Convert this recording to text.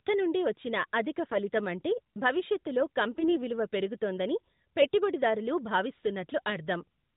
నుండి వచ్చిన అధిక ఫలితం అంటే భవిష్యత్తులో కంపెనీ విలువ పెరుగుతుందని పెట్టుబడిదారులు భావిస్తున్నట్లు అర్ధం.